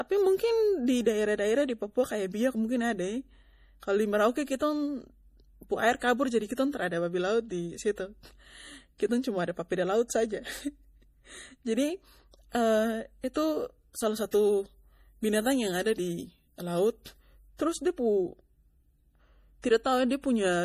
tapi mungkin di daerah daerah di papua kaya biak mungkin ada kalo merauke kitong pu air kabur jadi kitong trada ada babi laut disitu kitong cuma ada papeda laut saja jadi salah satu binatang yang ada di laut trus de pu tidak tau de punya